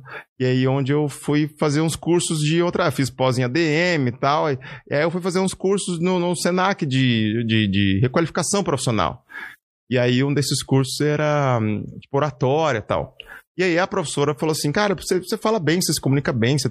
E aí, onde eu fui fazer uns cursos de outra, fiz pós em ADM e tal. E, aí, eu fui fazer uns cursos no, no SENAC de, de, de requalificação profissional. E aí, um desses cursos era hum, tipo, oratória e tal. E aí a professora falou assim, cara, você, você fala bem, você se comunica bem, você